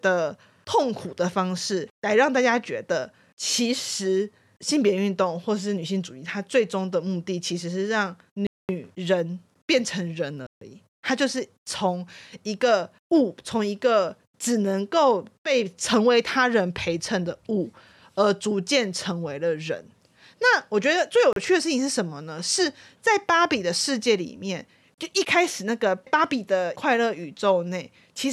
得痛苦的方式，来让大家觉得。其实，性别运动或是女性主义，它最终的目的其实是让女人变成人而已。它就是从一个物，从一个只能够被成为他人陪衬的物，而逐渐成为了人。那我觉得最有趣的事情是什么呢？是在芭比的世界里面，就一开始那个芭比的快乐宇宙内，其